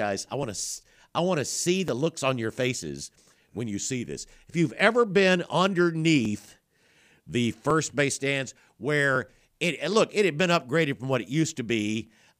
guys. I want to I want to see the looks on your faces when you see this. If you've ever been underneath the first base stands where it look, it had been upgraded from what it used to be.